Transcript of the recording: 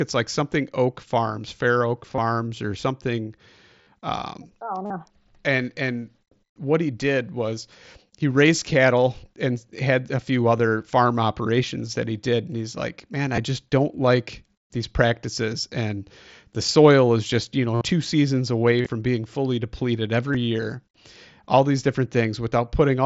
it's like something Oak Farms, Fair Oak Farms, or something. Um, oh no. And and what he did was he raised cattle and had a few other farm operations that he did and he's like man i just don't like these practices and the soil is just you know two seasons away from being fully depleted every year all these different things without putting